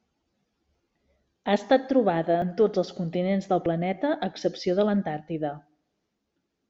Ha estat trobada en tots els continents del planeta, a excepció de l'Antàrtida.